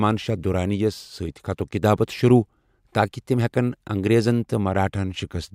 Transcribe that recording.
زمان شاہ دُرانی یَس سۭتۍ خط و کتابت شروٗع، تاکہِ تِم ہیكہن انگریزن تہٕ مراہٹھن شکست